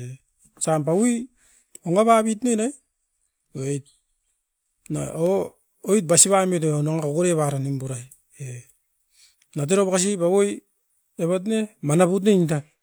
osan paui, unababit nio ne oit na o oit basibai mitoi ono okori baran nimpurai. E natero bakasi ba oi evat ne manaput ne inta,